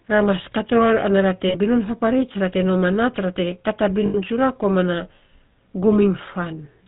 Ra mas kat ror, ana ra te binun fapareits ra te ra mas kat ror, nom a nat ra te kat a binun tsura koman na gum in fan